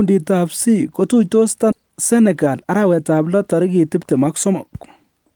kunditab C, kotuitos Senegal arawet ab lo tarigit 23."